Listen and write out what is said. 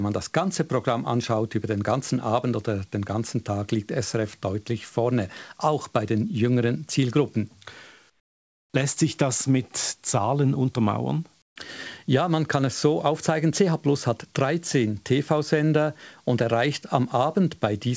man das ganze Programm anschaut, über den ganzen Abend oder den ganzen Tag, liegt SRF deutlich vorne, auch bei den jüngeren Zielgruppen. Lässt sich das mit Zahlen untermauern? Ja, man kann es so aufzeigen. CH Plus hat 13 TV-Sender und erreicht am Abend bei dieser